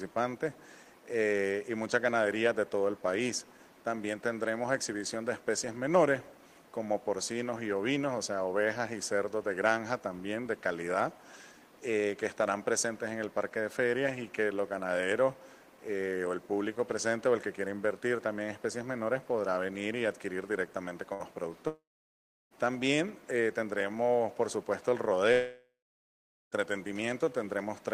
participantes. Eh, y muchas ganaderías de todo el país. También tendremos exhibición de especies menores, como porcinos y ovinos, o sea, ovejas y cerdos de granja también de calidad, eh, que estarán presentes en el parque de ferias y que los ganaderos eh, o el público presente o el que quiera invertir también en especies menores podrá venir y adquirir directamente con los productores. También tendremos, por supuesto, el rodeo. entretenimiento tendremos tres